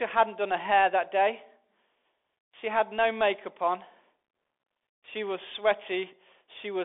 hadn't done her hair that day, she had no makeup on. She was sweaty, she was